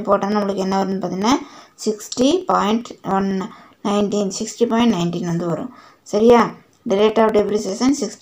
போட்டோம்னா நம்மளுக்கு என்ன வரும்னு பார்த்தீங்கன்னா sixty point one nineteen sixty point nineteen வந்து வரும் சரியா the rate of depreciation sixty